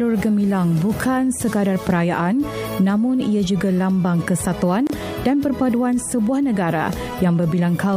Gemilang bukan sekadar perayaan namun ia juga lambang kesatuan dan perpaduan sebuah negara yang berbilang